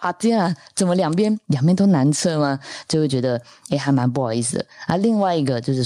哇，天啊，怎么两边两边都难测吗？”就会觉得也还蛮不好意思的啊。另外一个就是